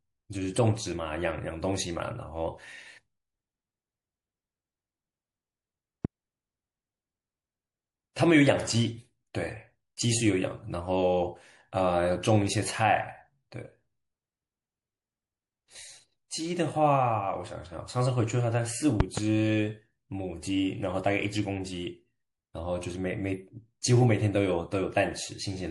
就是种植嘛，养养东西嘛，然后他们有养鸡，对，鸡是有养，然后呃种一些菜，对，鸡的话，我想想，上次回去的话，大概四五只母鸡，然后大概一只公鸡，然后就是每每几乎每天都有都有蛋吃，新鲜